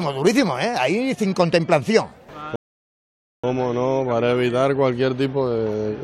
durísimo, ¿eh? Ahí sin contemplación. ¿Cómo no? Para evitar cualquier tipo de,